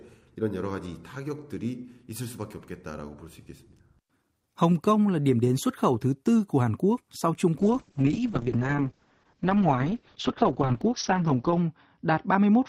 이런 여러 가지 타격들이 있을 수밖에 없겠다라고 볼 있겠습니다. Hồng là điểm đến xuất khẩu thứ tư của Hàn Quốc sau Trung Quốc, Mỹ và Việt Nam. Năm ngoái, xuất khẩu của Hàn Quốc sang Hồng Kông đạt